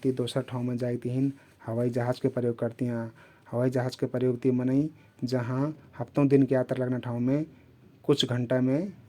दोसर दोसार ठाउँमे जाईक तहिन हवाई जहाजके प्रयोग करतियाँ । हवाई जहाजके प्रयोगति मनै जहाँ हप्तौं दिनके यात्रा लग्ना ठाउँमे कुछ घण्टामे